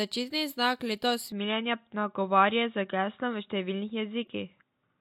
Zaščitni znak leta usmiljenja nagovarja z geslom v številnih jezikih.